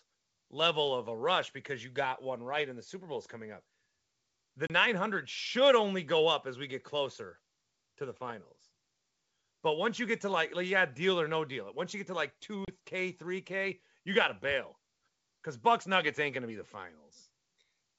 level of a rush because you got one right and the Super Bowl is coming up. The 900 should only go up as we get closer to the finals. But once you get to like, like yeah, deal or no deal. Once you get to like 2K, 3K, you got to bail because Bucks Nuggets ain't going to be the finals